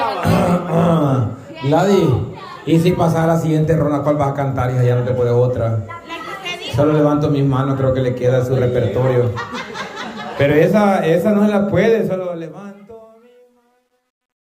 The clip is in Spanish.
hasta Gladys. Y si pasas a la siguiente ronda, ¿cuál vas a cantar? Y ya no te puede otra. Solo levanto mis manos, creo que le queda su repertorio. Pero esa, esa no se la puede, solo levanto mis manos,